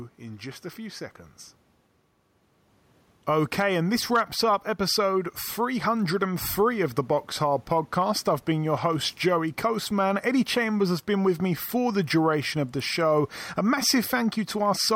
in just a few seconds. Okay, and this wraps up episode 303 of the Box Hard podcast. I've been your host, Joey Coastman. Eddie Chambers has been with me for the duration of the show. A massive thank you to our sole